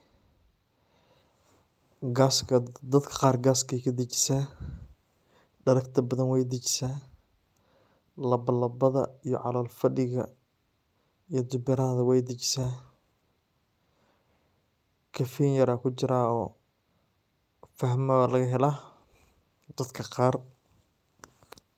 dadka qaar gaska udawo tahay daragta badan wey dajisa, labo labada iyo calool xanunka iyo dibiraha wey dajis. Kafee yar aya kujira oo fahmo aya lagahela dadka qar.